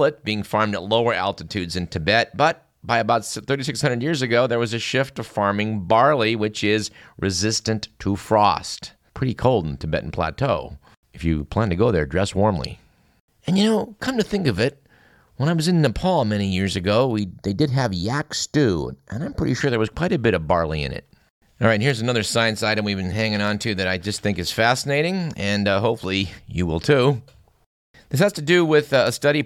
being farmed at lower altitudes in Tibet, but by about 3,600 years ago, there was a shift to farming barley, which is resistant to frost. Pretty cold in Tibetan Plateau. If you plan to go there, dress warmly. And you know, come to think of it, when I was in Nepal many years ago, we, they did have yak stew, and I'm pretty sure there was quite a bit of barley in it. All right, here's another science item we've been hanging on to that I just think is fascinating, and uh, hopefully you will too. This has to do with uh, a study